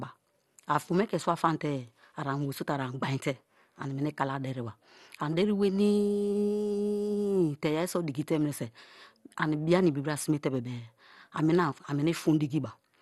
a fun me ke swafamate a ani werisoke a anigbainte ani kala dariwa, ani dari wenii, te yeri so dikite meneso ani biana ibibra simetere ameni fun dikiba,